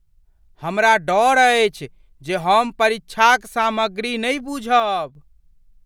हमरा डर अछि जे हम परीक्षाक सामग्री नहि बुझब।